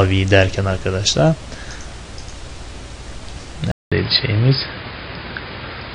vavi derken arkadaşlar? Neredeydi şeyimiz?